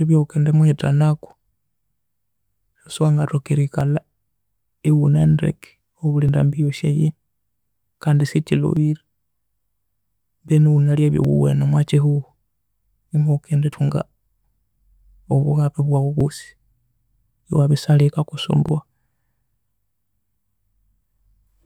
ighukamuhithanaku siwangathoka erikalha ighunendeke obulhi ndambi eyoosi eyihi kandi sikilhobire mbinu eghunalhyabya ighuwene omwa kihugho inimoghukithunga obughabe bwaghu boosi ewabya isihalhe oghukakusumbugha.